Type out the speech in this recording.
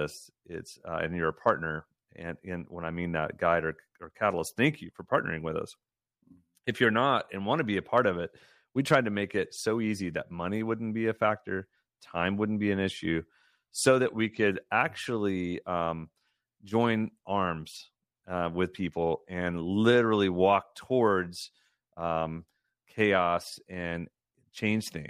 this, it's uh, and you're a partner, and and when I mean that guide or, or catalyst, thank you for partnering with us. If you're not and want to be a part of it, we tried to make it so easy that money wouldn't be a factor, time wouldn't be an issue, so that we could actually um, join arms uh, with people and literally walk towards um, chaos and change